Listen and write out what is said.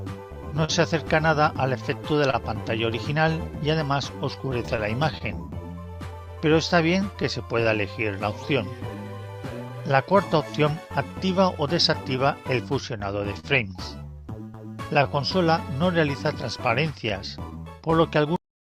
no se acerca nada al efecto de la pantalla original y además oscurece la imagen, pero está bien que se pueda elegir la opción. La cuarta opción activa o desactiva el fusionado de frames. La consola no realiza transparencias, por lo que algunos